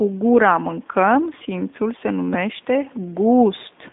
Cu gura mâncăm, simțul se numește gust.